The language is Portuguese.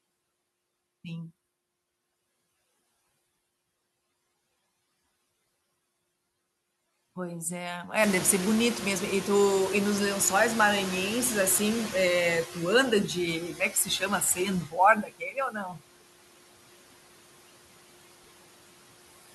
sim. Pois é. É, deve ser bonito mesmo. E, tu, e nos lençóis maranhenses, assim, é, tu anda de. Como é que se chama? Sandboard, aquele ou não?